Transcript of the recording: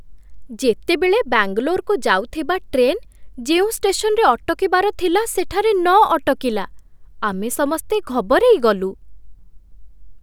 ଯେତେବେଳେ ବାଙ୍ଗାଲୋରକୁ ଯାଉଥିବା ଟ୍ରେନ୍ ଯେଉଁ ଷ୍ଟେସନରେ ଅଟକିବାର ଥିଲା ସେଠାରେ ନ ଅଟକିଲା, ଆମେ ସମସ୍ତେ ଘବରେଇଗଲୁ।